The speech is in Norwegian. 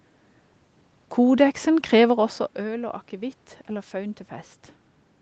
Codex'en krever også øl og akevitt eller faun til fest.